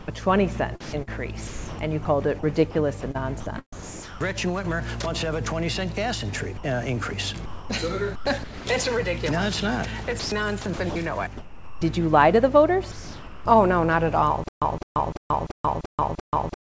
a 20 cent increase, mm -hmm. and you called it ridiculous and nonsense. Gretchen Whitmer wants to have a 20 cent gas entry, uh, increase. Senator? it's ridiculous. No, it's not. It's nonsense, and you know it. Did you lie to the voters? Oh, no, not at all.